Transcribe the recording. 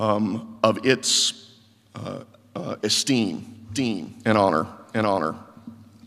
um, of its uh, uh, esteem and honor.